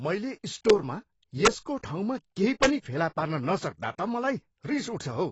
मैले स्टोरमा यसको ठाउँमा केही पनि फेला पार्न नसक्दा त मलाई रिस उठ्छ हौ।